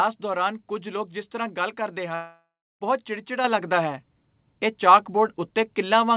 ਦੌਰਾਨ ਕੁੱਝ ਲੋਕ ਜਿਸ ਤਰ੍ਹਾਂ ਗੱਲ ਕਰਦੇ ਹਨ ਬਹੁਤ ਚਿੜਚਿੜਾ ਲੱਗਦਾ ਹੈ, ਇਹ ਚਾਕ ਬੋਰਡ ਉੱਤੇ ਕਿੱਲਾਂ ਵਾਂਗ